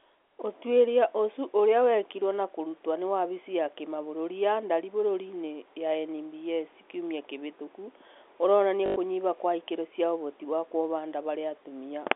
ũtuĩria ũcio ũrĩa wekirwo na kũrutwo nĩ wafisi ya kĩbũrũri ya ndari bũrũri-inĩ ya NBS kiumia kĩhĩtũki ũronania kũnyiha kwa ikĩro cia ũhoti wa kuoha nda harĩ atumia